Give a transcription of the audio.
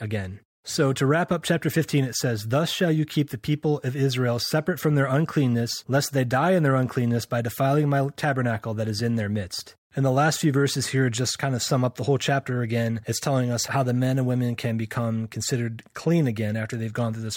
again. So, to wrap up chapter 15, it says, Thus shall you keep the people of Israel separate from their uncleanness, lest they die in their uncleanness by defiling my tabernacle that is in their midst. And the last few verses here just kind of sum up the whole chapter again. It's telling us how the men and women can become considered clean again after they've gone through this